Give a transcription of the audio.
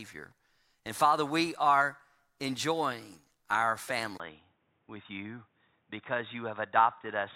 Savior. And Father, we are enjoying our family with you because you have adopted us